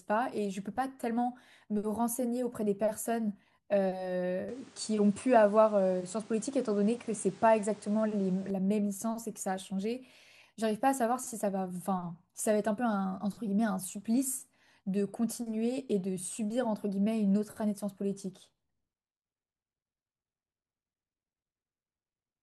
pas et je peux pas tellement me renseigner auprès des personnes euh, qui ont pu avoir euh, sciences politiques, étant donné que c'est pas exactement les- la même licence et que ça a changé. J'arrive pas à savoir si ça va, enfin, si ça va être un peu un, entre guillemets, un supplice de continuer et de subir, entre guillemets, une autre année de sciences politiques.